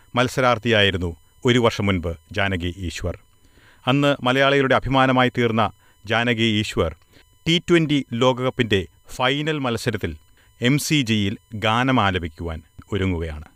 മത്സരാർത്ഥിയായിരുന്നു ഒരു വർഷം മുൻപ് ജാനകി ഈശ്വർ അന്ന് മലയാളികളുടെ അഭിമാനമായി തീർന്ന ജാനകി ഈശ്വർ ടി ട്വൻ്റി ലോകകപ്പിൻ്റെ ഫൈനൽ മത്സരത്തിൽ എം സി ജിയിൽ ഗാനം ആലപിക്കുവാൻ ഒരുങ്ങുകയാണ്